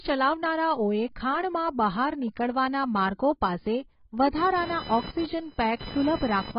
ચલાવનારાઓેએ ખાણમાં બહાર નીકળવાના માર્ગો પાસે વધારાના ઓક્સિજન પેક સુલભ રાખવાની